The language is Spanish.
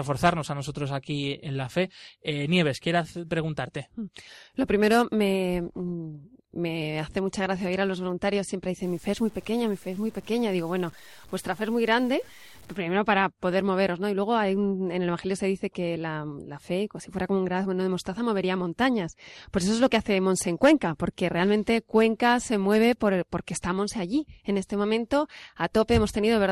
reforzarnos a nosotros aquí en la fe. Eh, Nieves, quiero preguntarte. Lo primero, me, me hace mucha gracia oír a los voluntarios, siempre dicen, mi fe es muy pequeña, mi fe es muy pequeña. Digo, bueno, vuestra fe es muy grande, primero para poder moveros, ¿no? Y luego hay en el Evangelio se dice que la, fe, como si fuera como un grano de mostaza, movería montañas. Pues eso es lo que hace Monse en Cuenca, porque realmente Cuenca se mueve por, porque está allí. En este momento, a tope hemos tenido,